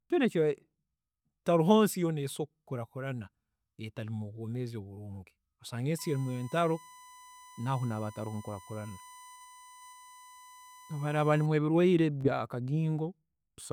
tiharoho ensi yoona esobola kukuraakurana etarumu obwoomeezi obulungi. Obu okusanga ensi erumu entaro, nayo nihaba hatoroho kukuraakurana hatarumu obwoomeezi oburungi, kusanga ensi erumu entaro naho nihaba hataroho enkuraakurana, obu haraaba harumu ebirwiire bya kagingo busamu